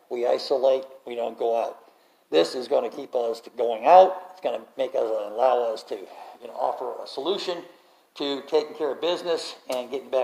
we isolate, we don't go out. This is going to keep us going out. It's going to make us allow us to you know, offer a solution to taking care of business and getting back